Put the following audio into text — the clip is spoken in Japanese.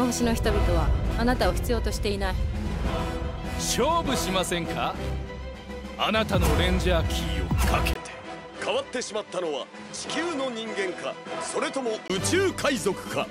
星の人々はあなたを必要としていない勝負しませんかあなたのレンジャーキーをかけて変わってしまったのは地球の人間かそれとも宇宙海賊か